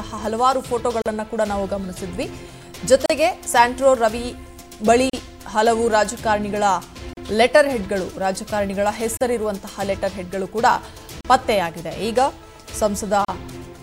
ಹಲವಾರು ಫೋಟೋಗಳನ್ನು ಕೂಡ ನಾವು ಗಮನಿಸಿದ್ವಿ ಜೊತೆಗೆ ಸ್ಯಾಂಟ್ರೋ ರವಿ ಬಳಿ ಹಲವು ರಾಜಕಾರಣಿಗಳ ಲೆಟರ್ ಹೆಡ್ಗಳು ರಾಜಕಾರಣಿಗಳ ಹೆಸರಿರುವಂತಹ ಲೆಟರ್ ಹೆಡ್ಗಳು ಕೂಡ ಪತ್ತೆಯಾಗಿದೆ ಈಗ ಸಂಸದ